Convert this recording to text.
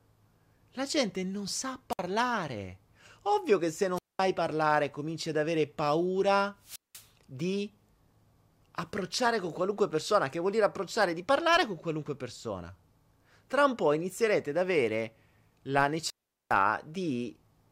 La gente non sa parlare. Ovvio che se non sai parlare cominci ad avere paura di approcciare con qualunque persona, che vuol dire approcciare di parlare con qualunque persona. Tra un po' inizierete ad avere la necessità di